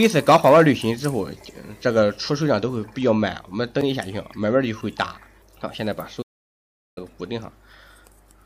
一次刚换完滤芯之后，这个出水量都会比较慢，我们等一下就行，慢慢就会大。好，现在把手个固定上。